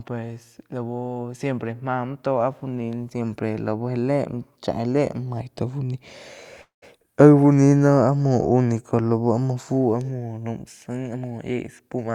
pues lau siempre máh muo tó áh fu siempre lau já le muo maig tó fu nih aíg fu ni noh áh muo único lau áh muo fu áh muo raum tsá zain áh muo yíe espuma